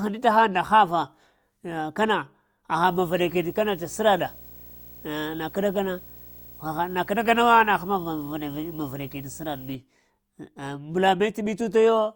hanita hən nda hava, ayya kəna haha mavɗekae tə səraɗa ah na kəɗakana haha na kəɗakana na həma mavɗeke-ma-vɗeken tə səraɗ mi, ah mblame t ɓitsutayo